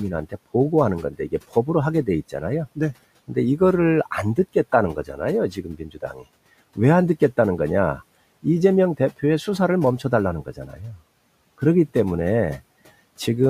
국민한테 보고하는 건데 이게 법으로 하게 돼 있잖아요. 네. 근데 이거를 안 듣겠다는 거잖아요. 지금 민주당이 왜 안 듣겠다는 거냐? 이재명 대표의 수사를 멈춰달라는 거잖아요. 그렇기 때문에